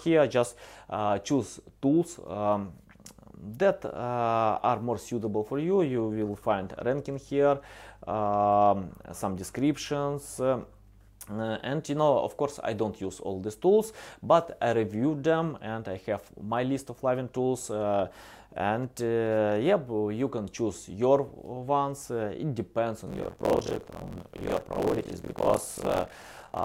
here, just uh, choose tools um, that uh, are more suitable for you. You will find ranking here, um, some descriptions, um, uh, and you know of course I don't use all these tools but I reviewed them and I have my list of Live tools uh, and uh, yeah you can choose your ones uh, it depends on your project on your priorities because uh, uh,